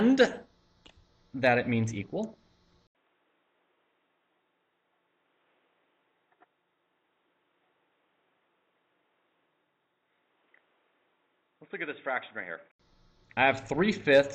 and that it means equal. Let's look at this fraction right here. I have 3 fifths